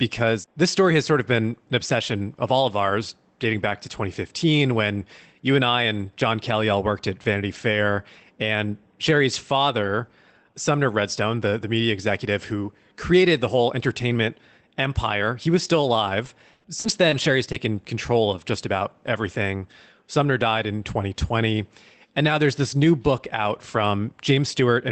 because this story has sort of been an obsession of all of ours dating back to 2015 when you and I and John Kelly all worked at Vanity Fair and Shari's father, Sumner Redstone, the, the media executive who created the whole entertainment empire, he was still alive since then, Shari's taken control of just about everything. Sumner died in 2020. And now there's this new book out from James Stewart and